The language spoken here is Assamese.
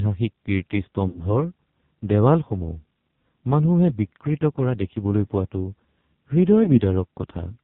ঐতিহাসিক কীৰ্তিস্তম্ভৰ দেৱালসমূহ মানুহে বিকৃত কৰা দেখিবলৈ পোৱাটো হৃদয় বিদাৰক কথা